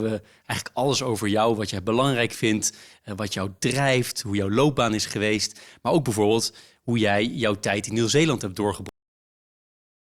we eigenlijk alles over jou, wat jij belangrijk vindt, eh, wat jou drijft, hoe jouw loopbaan is geweest. Maar ook bijvoorbeeld hoe jij jouw tijd in Nieuw-Zeeland hebt doorgebracht.